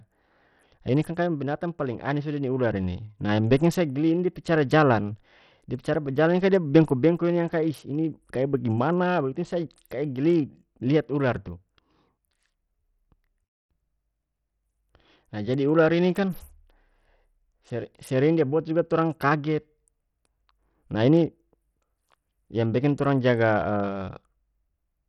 ini kan binatang paleng aneh sudah ular ini nah yang bikin saya geli ini dia pe cara jalan dia pe cara bajalan ini kaya bengko bengko ini yang kaya ini kaya bagimana bagitu ini saya kaya geli lihat ular tu jadi ular ini kan se-sering dia buat juga dia buat torang kaget nah ini yang bikin torang jaga